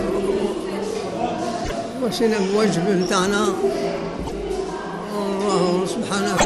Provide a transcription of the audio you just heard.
وشنو الوجب نتاعنا الله سبحانه